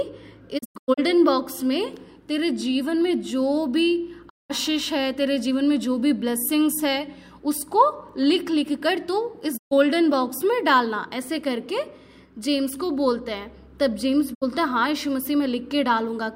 इस golden box में तेरे जीवन में जो भी आशीष है तेरे जीवन में जो भी ब्लेसिंग्स है उसको लिख लिख कर तो इस गोल्डन बॉक्स में डालना ऐसे करके जेम्स को बोलते हैं तब जेम्स बोलते हैं हाँ यीशु मसीह मैं लिख के डालूंगा